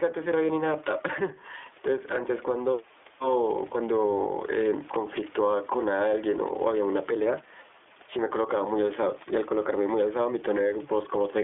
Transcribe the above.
que antes era bien inadaptado. Entonces, antes cuando, o cuando eh, conflictuaba con alguien o, o había una pelea, sí me colocaba muy alzado. Y al colocarme muy alzado, mi tono de voz como se,